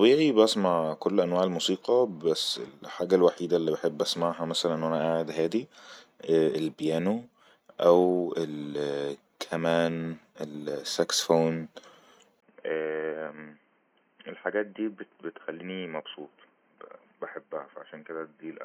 الطبيعي بأسمع كل انواع الموسيقى بس الحاجة الوحيدة اللي بحب بأسمعها مثلن ونا أعد هادي البيانو أو الكمان، السكسفون ااام الحاجات دي بتخليني مبسوط بحبها عشان كده دي